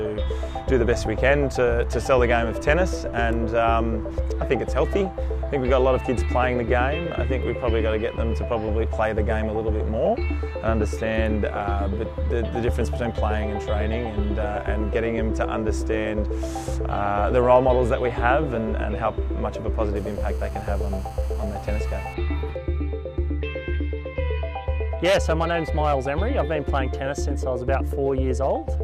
to do the best we can to, to sell the game of tennis and um, I think it's healthy. I think we've got a lot of kids playing the game. I think we've probably got to get them to probably play the game a little bit more and understand uh, the, the, the, difference between playing and training and, uh, and getting them to understand uh, the role models that we have and, and how much of a positive impact they can have on, on their tennis game. Yeah, so my name's Miles Emery. I've been playing tennis since I was about four years old.